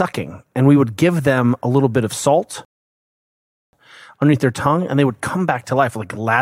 sucking, and we would give them a little bit of salt underneath their tongue and they would come back to life like